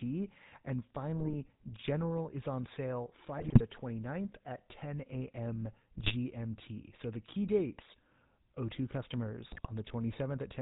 And finally, General is on sale Friday, the 29th at 10 a.m. GMT. So the key dates O2 customers on the 27th at 10